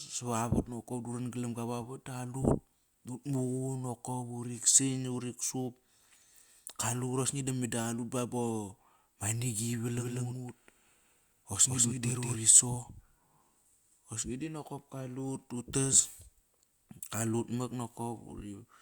savavat nokop ba uran galamga vavat do qalut ut muqun nakop, uri san, uri tsup, kalut, osni da meda qalut ba, ba anigi qi valang ut. Osni da utet uri so, osni di nakop kalut utas kalut mak nakop